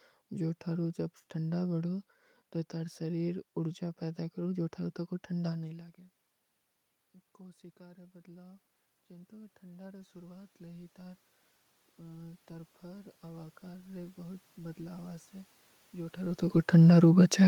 ଜୋ ଥା ହୈ ଜବ ଥଂଦା ବଡୋ ତୋ ତର ସରୀର ଉରୁଜା ପୈଦା କରୋଂ, ଜୋ ଥା ହୈ ତକୋ ଥଂଦା ନହୀଂ ଲାଗେଂ। କୋଈ ସୀ କାରେଂ ବଦଲାଵ, ଛେଂଟୋ ଥଂଦାର ସୁର୍ଵାତ ଲେ ହୀ ତାର ତର ଫର ଆଵାକାର ରେଂ ବହୁତ ବଦଲାଵାସ ହୈ, ଜୋ ଥା ହୈ ତକୋ ଥଂଦା ରୂ ବଚା